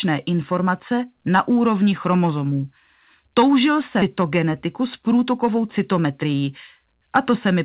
informace na úrovni chromozomů. Toužil jsem cytogenetiku s průtokovou cytometrií a to se mi